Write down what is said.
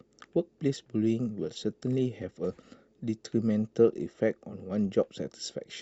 workplace bullying will certainly have A detrimental effect on one's job satisfaction